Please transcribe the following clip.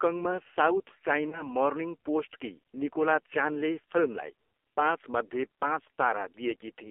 हङकङमा South China Morning पोस्टकी Nicola चानले फिल्मलाई पाँचमध्ये पाँच तारा दिएकी